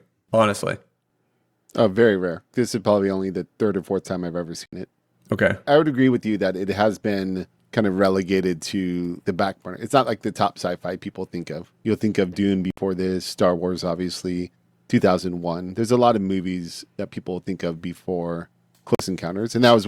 Honestly. Oh, very rare. This is probably only the third or fourth time I've ever seen it. Okay. I would agree with you that it has been kind of relegated to the back burner. It's not like the top sci fi people think of. You'll think of Dune before this, Star Wars, obviously, 2001. There's a lot of movies that people think of before Close Encounters, and that was